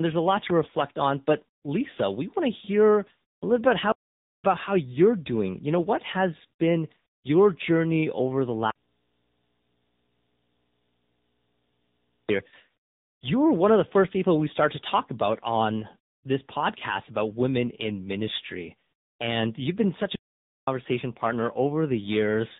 there's a lot to reflect on, but Lisa, we want to hear a little bit how about how you're doing. You know, what has been your journey over the last earlier, you were one of the first people we started to talk about on this podcast about women in ministry. And you've been such a conversation partner over the years,